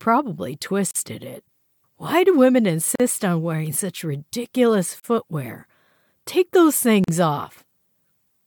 probably twisted it. Why do women insist on wearing such ridiculous footwear? Take those things off.